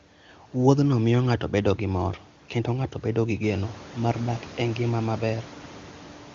Wuodhno miyo ng'ato bedo gi mor, kendo ng'ato bedo gi geno mar dak e ngima maber.